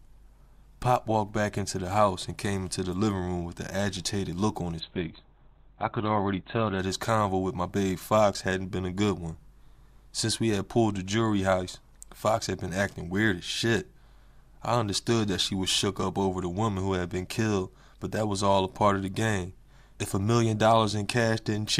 Pop walked back into the house and came into the living room with an agitated look on his face. I could already tell that his convo with my babe Foxx hadn't been a good one. Since we had pulled the jewelry heist, Foxx had been acting weird as shit. I understood that she was shook up over the woman who had been killed, but that was all a part of the game. If a million dollars in cash didn't